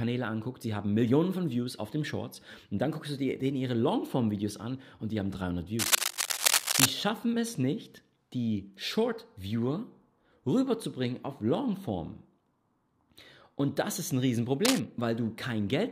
Kanäle anguckt, sie haben Millionen von Views auf dem Shorts und dann guckst du dir denen ihre Longform-Videos an und die haben 300 Views. Sie schaffen es nicht, die Short-Viewer rüberzubringen auf Longform. Und das ist ein Riesenproblem, weil du kein Geld